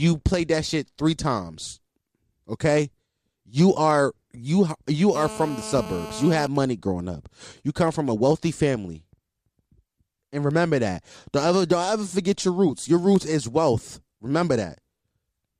you played that shit three times. Okay? You are you you are from the suburbs. You had money growing up. You come from a wealthy family. And remember that. Don't ever don't ever forget your roots. Your roots is wealth. Remember that.